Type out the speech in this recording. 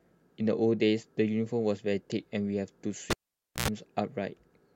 in the old days the uniform was very thick and we had to swing arms upright